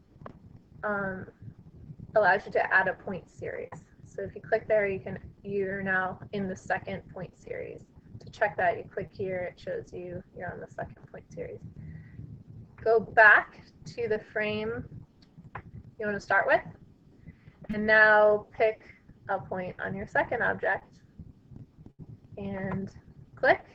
um, allows you to add a point series. So if you click there, you can you're now in the second point series. To check that, you click here, it shows you you're on the second point series. Go back to the frame you want to start with, and now pick a point on your second object and click,